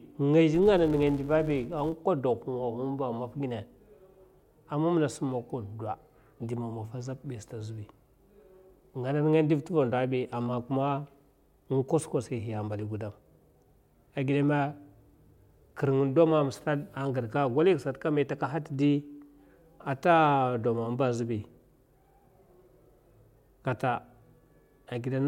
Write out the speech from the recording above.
nga zha ninga nan nga ndiva bi man kade a hung hung ba maff gina a mamna sim man koda nga zha appa safa nga zha’abi nga na nga ndivt’va ndou bi aman kuma nga kwas kwasihi a mbali gudam a gidame kir nga in de a mama stada gwaka gwaliga sata itakaha titia ata de mama ba azibi kata agida